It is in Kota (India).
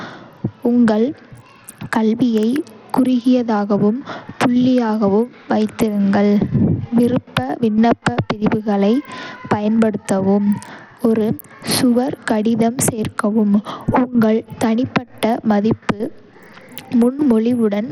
உங்கள் கல்வியை குறுகியதாகவும் புள்ளியாகவும் வைத்திருங்கள்.விருப்ப விண்ணப்பப் பிரிவுகளைப் பயன்படுத்தவும். ஒரு கவர் கடிதம் சேர்க்கவும். உங்கள் தனிப்பட்ட மதிப்பு முன்மொழிவுடன்